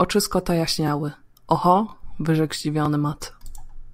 Oczy Scotta jaśniały. - Oho! - wyrzekł zdziwiony Matt